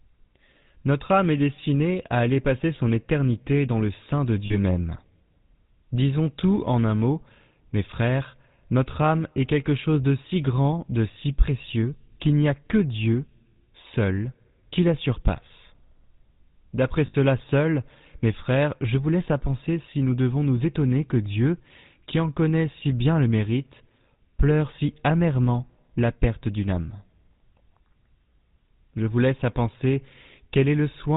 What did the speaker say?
Notre âme est destinée à aller passer son éternité dans le sein de Dieu même. Disons tout en un mot, mes frères, notre âme est quelque chose de si grand, de si précieux, qu'il n'y a que Dieu, seul, qui la surpasse. D'après cela seul, mes frères, je vous laisse à penser si nous devons nous étonner que Dieu, qui en connaît si bien le mérite, pleure si amèrement la perte d'une âme. Je vous laisse à penser quel est le soin